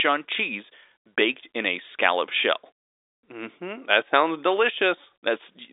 cheese baked in a scallop shell. Mm-hmm. That sounds delicious. That's